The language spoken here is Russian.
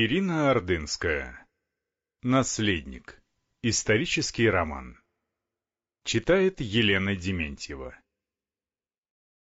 Ирина Ордынская. Наследник. Исторический роман. Читает Елена Дементьева.